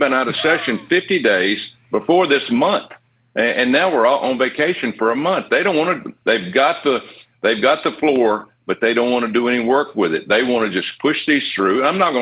been out of session 50 days before this month, and, and now we're all on vacation for a month. They don't want to. They've got the they've got the floor, but they don't want to do any work with it. They want to just push these through. I'm not going